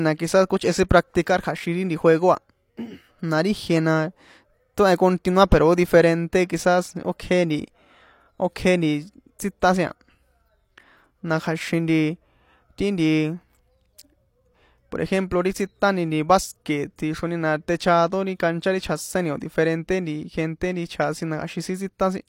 na quizá kjuíchꞌe sin practicar kja̱xin ri juego a na ri jie na tóhen continuar pero ó diferente quizás ókje nti ókje ti tsítan sin a na kja̱xin nti ti nti por ejemplo ri tsítani baske tsixroni na techado ri cancha ri chjaséni o̱ diferente nti gente ri chjasin na kja̱xin sin tsítan sin